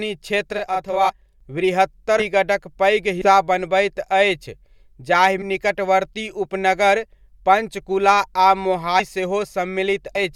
क्षेत्र अथवा वृहत्तर चण्डीगढ़क पैघ बनबैत अछि जाहिमे निकटवर्ती उपनगर पञ्चकुला आ मोहाली सेहो सम्मिलित अछि।